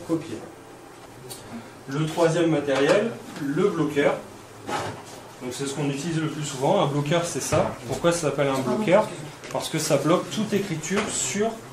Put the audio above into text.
copié. Le troisième matériel, le bloqueur. Donc c'est ce qu'on utilise le plus souvent. Un bloqueur, c'est ça. Pourquoi ça s'appelle un bloqueur Parce que ça bloque toute écriture sur,